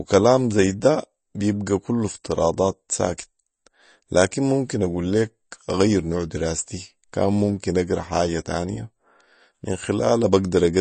وكلام ذي ده بيبقي كله افتراضات ساكت لكن ممكن اقول ليك أغير نوع دراستي كان ممكن اقراء حاجه تانيه من خلالها بقدر